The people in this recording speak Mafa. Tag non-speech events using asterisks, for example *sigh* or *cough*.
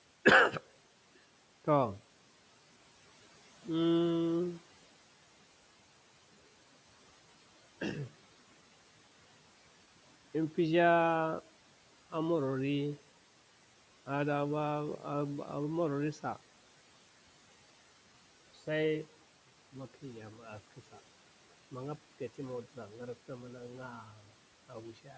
*noise* to *hesitation* *noise* ing pizha a mborori azha a, a mbororisa sai maka zha skwisa man nga pitskad temawda sa nga raisa ma ninga a nga wusha’a.